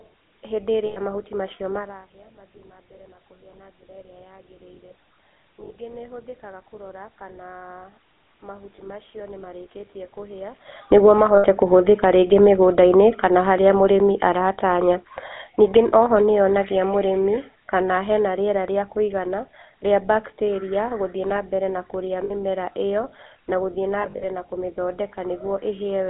hĩndĩ ĩrĩa mahuti macio marahĩa mathiĩ na mbere na kũhĩa na njĩra ĩrĩa yagĩrĩire. Ningĩ nĩ hũthĩkaga kũrora kana mahuti macio nĩ marĩkĩtie kũhĩa, nĩguo mahote kũhũthĩka ringĩ mĩgũnda-inĩ kana harĩa mũrĩmi aratanya. Ningĩ oho nĩ yonagia mũrĩmi kana hena rĩera rĩa kũigana rĩa bacteria gũthiĩ na mbere na kũrĩa mĩmera ĩyo na gũthiĩ nambere na kũmathondeka nĩguo ĩhĩe